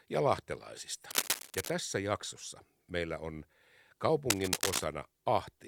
ja lahtelaisista. Ja tässä jaksossa meillä on kaupungin osana Ahtiala.